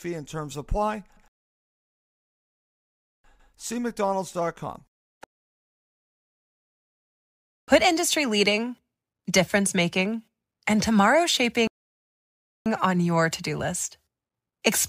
fee and terms apply. See McDonald's.com. Put industry leading, difference making, and tomorrow shaping on your to do list.